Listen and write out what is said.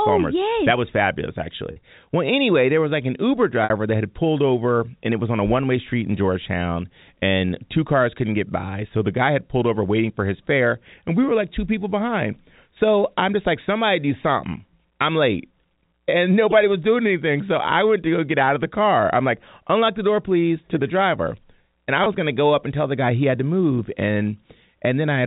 oh, Yes. That was fabulous, actually. Well, anyway, there was like an Uber driver that had pulled over, and it was on a one way street in Georgetown, and two cars couldn't get by. So the guy had pulled over waiting for his fare, and we were like two people behind. So I'm just like, somebody do something. I'm late. And nobody was doing anything. So I went to go get out of the car. I'm like, unlock the door, please, to the driver. And I was going to go up and tell the guy he had to move. And and then I had